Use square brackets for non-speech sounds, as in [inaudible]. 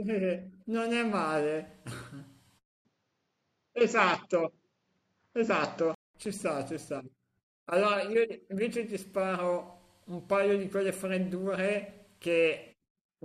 dire che non è male. [laughs] Esatto, esatto. Ci sta, ci sta. Allora, io invece ti sparo un paio di quelle freddure che